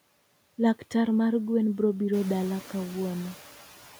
Laktar mar gwen brobiro dala kawuno